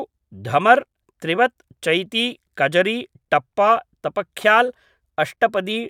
धमर् त्रिवत् चैती कजरी टप्पा तपख्याल् अष्टपदी